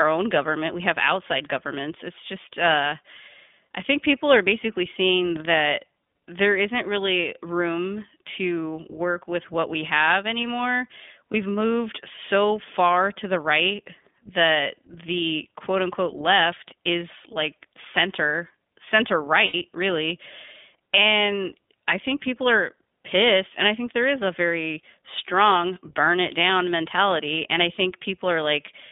our own government. We have outside governments. It's just, uh, I think people are basically seeing that there isn't really room to work with what we have anymore. We've moved so far to the right that the quote unquote left is like center, center right, really. And I think people are pissed. And I think there is a very strong burn it down mentality. And I think people are like,